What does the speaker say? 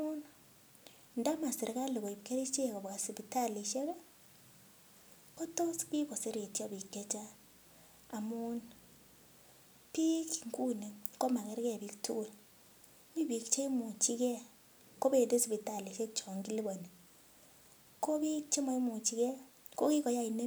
ndama serikali koip kerchek kopwa sipitalishek kotos kikoseretyo biik che chang amun biik nguni komakergei biik tugul mi biik cheimuchikei kopendi sipitalishek chon kilipani ko biik chemaimuchikei ko kikoyai